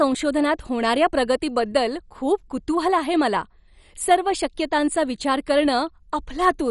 संशोधनात होणाऱ्या प्रगतीबद्दल खूप कुतूहल आहे मला! सर्व शक्यतांचा विचार करणं अफलातून.